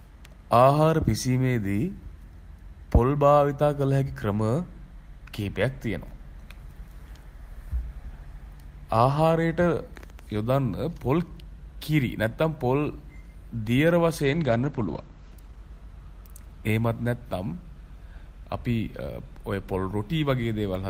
ආහාර පිසීමේදී පොල් භාවිතා කළ හැකි ක්‍රම කිහිපයක් තියෙනවා. ආහාරයට යොදන්න පොල් කිරි නැත්නම් පොල් දියර වශයෙන් ගන්න පුළුවන්. එහෙමත් නැත්නම් අපි ඔය පොල් රොටි වගේ දේවල්